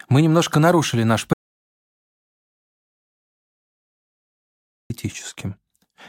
Мы немножко нарушили наш геополитическим.